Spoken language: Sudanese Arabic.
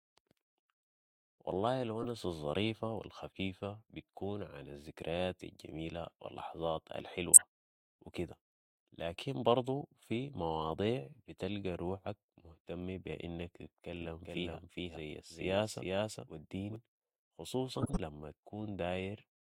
والله الونسة الظريفة و الخفيفة بتكون عن الزكريات الجميلة و اللحظات الحلوة و كدة ، لكن برضو في مواضيع بتلقى روحك مهتم بانك تتكلم فيها ذي السياسة و الدين خصوصاً لما تكون داير